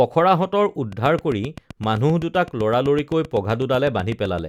পখৰাহঁতৰ উদ্ধাৰ কৰি মানুহ দুটাক লৰালৰিকৈ পঘা দুডালে বান্ধি পেলালে